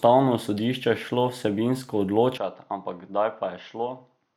ustavno sodišče šlo vsebinsko odločat, ampak kdaj pa je šlo?